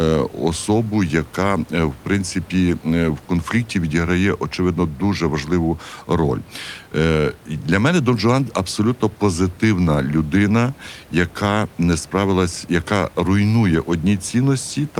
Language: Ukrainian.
особу, яка е, в принципі е, в конфлікті відіграє очевидно дуже важливу роль. Для мене Дон Жуан абсолютно позитивна людина, яка не справилась, яка руйнує одні цінності,